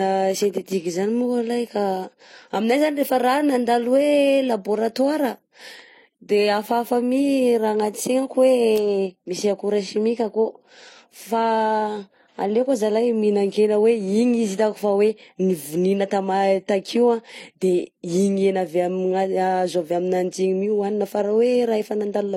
hena sententika zany moko alahy ka aminay zany rehefa raha nandalo hoe labaoratoira de afahafa mi raha agnaty segnako hoe misy akora chimique akao fa aleko azalahy mihinan-kena hoe igny izy hitako fa hoe nivonina tama- takeo an de igny hena avy amina azo avy aminanjy igny mi hohanina fa raha hoe raha efa nandalo